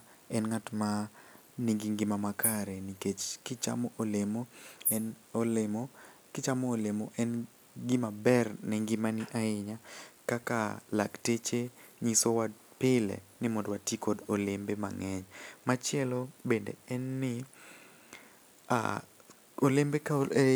en ng'atma nigi ngima makare nikech kichamo olemo, en gimaber ne ngimani ahinya kaka lakteche nyisowa pile ni mondo wati kod olembe mang'eny. Machielo bende en ni, ah e